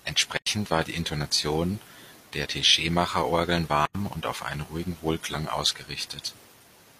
Entsprechend war die Intonation der Teschemacher-Orgeln warm und auf einen ruhigen Wohlklang ausgerichtet.